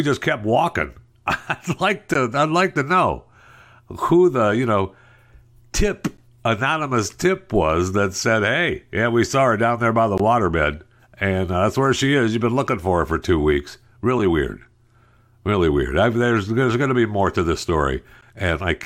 just kept walking. I'd like to, I'd like to know who the, you know, tip anonymous tip was that said, hey, yeah, we saw her down there by the waterbed, and uh, that's where she is. You've been looking for her for two weeks. Really weird. Really weird. i there's there's going to be more to this story, and I